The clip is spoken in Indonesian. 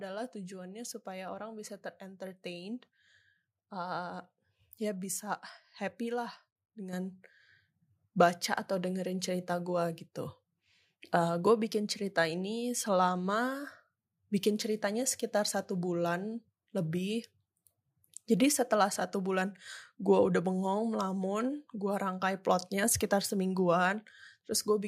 adalah tujuannya supaya orang bisa terentertain uh, eh, ya bisa happy lah dengan baca atau dengerin cerita gue gitu uh, eh, gue bikin cerita ini selama bikin ceritanya sekitar satu bulan lebih. Jadi setelah satu bulan gue udah bengong, melamun, gue rangkai plotnya sekitar semingguan. Terus gue